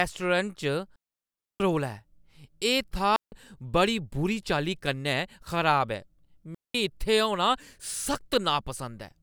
Restaurant च रौला ऐ, एह् थाह्‌र बड़ी बुरी चाल्ली कन्नै खराब ऐ, इत्थै होना सख्त नापसंद ऐ।